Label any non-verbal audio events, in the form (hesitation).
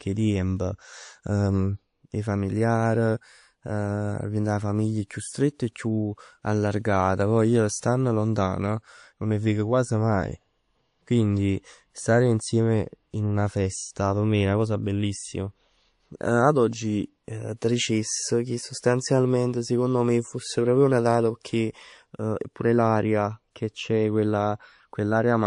e tiemp. 'E familiar, (hesitation) 'a famiglia chiù stretta e allargata. Poj ij, stann lontano, nun 'e veg quasi maje. Quindi stare insieme in una festa p' me è una cosa bellissima. Ad oggi t' dicess che sostanzialmente p' me foss proprio 'o Natal, pecchè pure l'aria che c'è. Quella, quell'aria